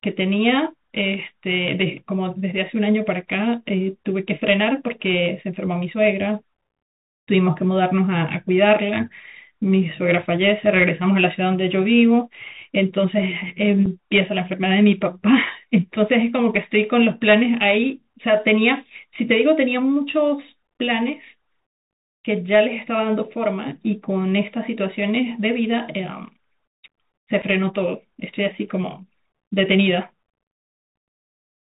que tenía, este, de- como desde hace un año para acá, eh, tuve que frenar porque se enfermó mi suegra tuvimos que mudarnos a, a cuidarla. Mi suegra fallece, regresamos a la ciudad donde yo vivo, entonces empieza la enfermedad de mi papá. Entonces es como que estoy con los planes ahí. O sea, tenía, si te digo, tenía muchos planes que ya les estaba dando forma y con estas situaciones de vida eh, se frenó todo. Estoy así como detenida.